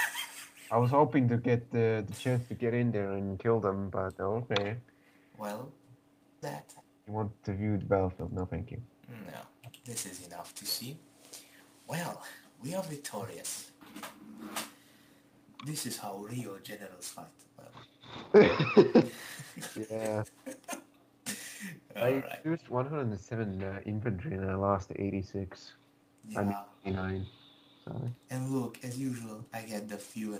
I was hoping to get the, the chance to get in there and kill them, but okay. Well, that. You want to view the battlefield? No, thank you. No, this is enough to see. Well, we are victorious. This is how real generals fight. Well. yeah. I right. used 107 uh, infantry and I lost 86. Yeah. I mean, 89. Sorry. And look, as usual, I get the fewest